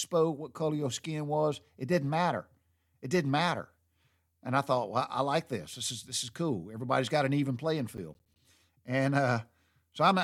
spoke, what color your skin was. It didn't matter. It didn't matter. And I thought, well, I like this. This is this is cool. Everybody's got an even playing field. And uh, so I'm